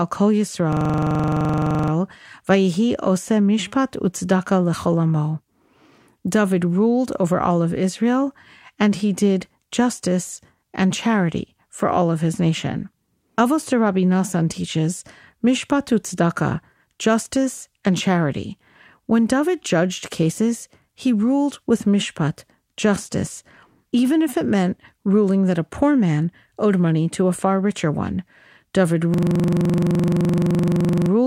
kol Yisrael, vayihi oseh mishpat utzdaka lecholamo. David ruled over all of Israel, and he did justice and charity for all of his nation. Avos de Rabbi Nasan teaches, Mishpat utzdaka, justice and charity. When David judged cases, he ruled with mishpat, justice, even if it meant ruling that a poor man owed money to a far richer one, David ruled